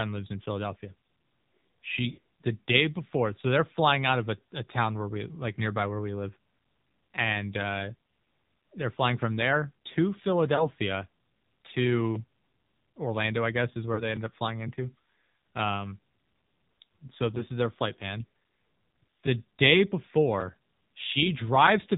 lives in Philadelphia. She the day before, so they're flying out of a, a town where we like nearby where we live and uh, they're flying from there to Philadelphia to Orlando, I guess, is where they ended up flying into. Um, so this is their flight plan. The day before, she drives to